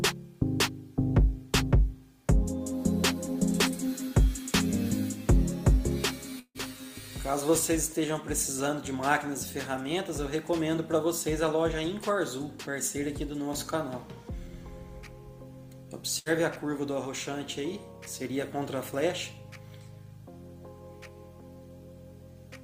Caso vocês estejam precisando de máquinas e ferramentas, eu recomendo para vocês a loja Incoazul, parceira aqui do nosso canal. Observe a curva do arrochante aí, que seria contra a flecha.